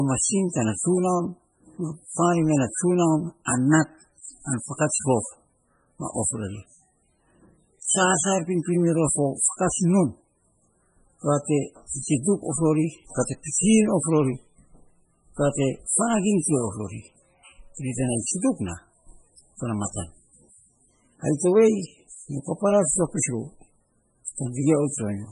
ma sing tana tsunaun ma foniny me na tsunaun anat an fakats rof ma of mi ri sasar pinpin miror afo fakats nun ka te tsitsidup of rori ka te pisin of rori ka te fanaginy tsue of rori ri te nai tsidup na tana matan ai tovei nyo papara fisok pis rou tan vegiau to.